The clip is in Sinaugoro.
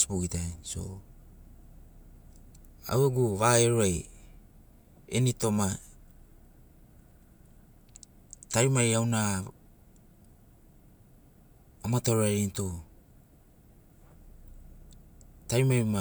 bogitaiani so au gegu va aeroai. initoma tarimarina auna amatauraini tu tarimarima